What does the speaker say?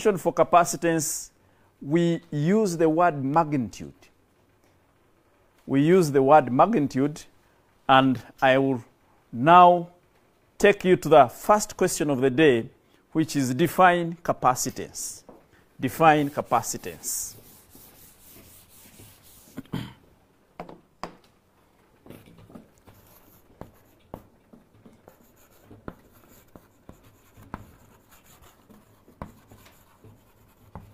for capacitance, we use the word magnitude. We use the word magnitude, and I will now take you to the first question of the day, which is define capacitance. Define capacitance.